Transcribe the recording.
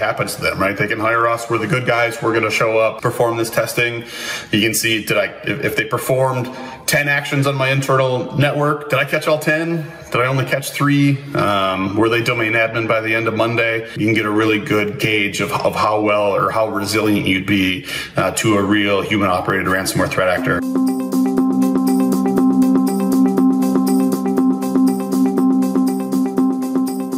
happens to them, right? They can hire us, we're the good guys, we're gonna show up, perform this testing. You can see, did I, if they performed 10 actions on my internal network. Did I catch all 10? Did I only catch three? Um, were they domain admin by the end of Monday? You can get a really good gauge of, of how well or how resilient you'd be uh, to a real human operated ransomware threat actor.